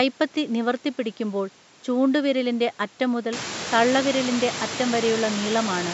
കൈപ്പത്തി നിവർത്തി പിടിക്കുമ്പോൾ ചൂണ്ടുവിരലിൻറെ അറ്റം മുതൽ തള്ളവിരലിൻറെ അറ്റം വരെയുള്ള നീളമാണു